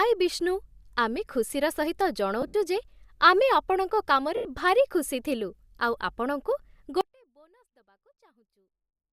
ବିଷ୍ଣୁ, ଆମେ ଖୁସିର ସହିତ ଜଣଉଚୁ ଯେ, ଆମେ ଆପଣଙ୍କ କାମରେ ଭାରି ଖୁସି ଥିଲୁ ଆଉ ଆପଣଙ୍କୁ